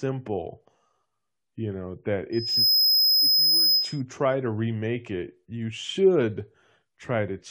simple, you know, that it's just if you were to try to remake it, you should try to